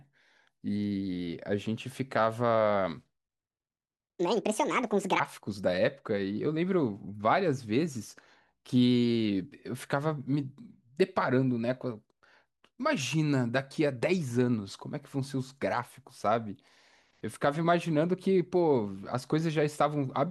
E a gente ficava, né, impressionado com os gráficos da época. E eu lembro várias vezes que eu ficava me deparando, né? com- Imagina, daqui a 10 anos, como é que vão ser os gráficos, sabe? Eu ficava imaginando que, pô, as coisas já estavam